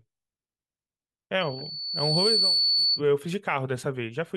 É, é um- é um rolezão. De, eu fiz de carro dessa vez. Já fui